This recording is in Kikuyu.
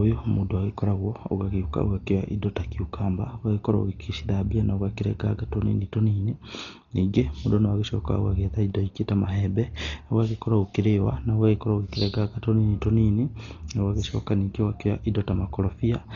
ũyũ mũndũ agĩkoragwo ũgagĩũka ũgakĩoya indo ta kiukamba. Ũgakorwo ũgĩcithambia na ũgakĩrenganga tũnini tũnini, ningĩ mũndũ no agĩcokaga ũgagĩetha indo ingĩ ta maembe ũgagĩkorwo ũkĩrĩũa na ũgagĩkorwo ũgĩkĩrenganga tũnini tũnini. Na ũgagĩcoka V ũgakĩoya indo ta makorobia